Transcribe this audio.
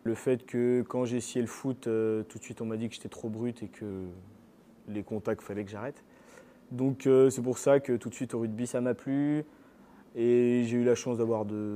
Le fait que quand j'ai essayé le foot, euh, tout de suite on m'a dit que j'étais trop brut et que les contacts fallait que j'arrête. Donc c'est pour ça que tout de suite au rugby ça m'a plu et j'ai eu la chance d'avoir de